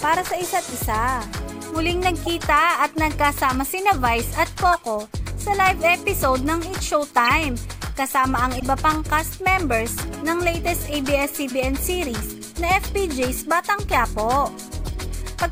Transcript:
para sa isa't isa. Muling nagkita at nagkasama si na Vice at Coco sa live episode ng It's Showtime kasama ang iba pang cast members ng latest ABS-CBN series na FPJs Batang Quiapo.